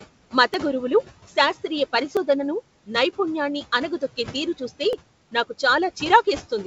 మత గురువులు శాస్త్రీయ పరిశోధనను, నైపుణ్యాన్ని అణగదొక్కే తీరు చూస్తే నాకు చాలా చిరాకేస్తుంది.